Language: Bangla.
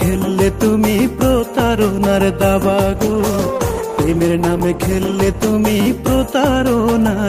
খেললে তুমি প্রতারণার দাবা গো প্রেমের নামে খেললে তুমি প্রতারণার